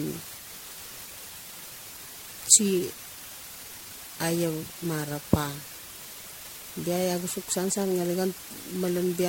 tsi aia paa bia iaa ga suk sansan ngali bia